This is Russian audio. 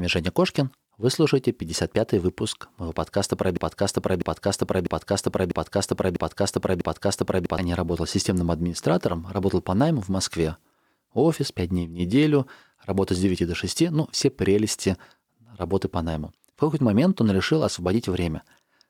Женя Кошкин. Вы слушаете 55-й выпуск моего подкаста про ранее работал системным администратором, работал по найму в Москве. Офис 5 дней в неделю, работа с 9 до 6, ну, все прелести работы по найму. В какой-то момент он решил освободить время.